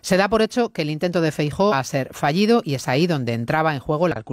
Se da por hecho que el intento de Feijó va a ser fallido y es ahí donde entraba en juego